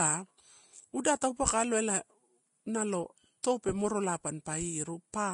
uda, uda taupauwa pa aloa ela nalo tope morolai pampa iru, pau